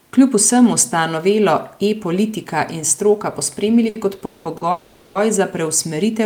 Kljub vsemu sta novelo E politika in stroka pospremili kot pogoj za preusmeritev